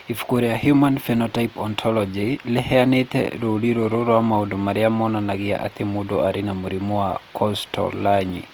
Ibuku rĩa Human Phenotype Ontology rĩheanĩte rũũri rũrũ rwa maũndũ marĩa monanagia atĩ mũndũ arĩ na mũrimũ wa Kosztolanyi.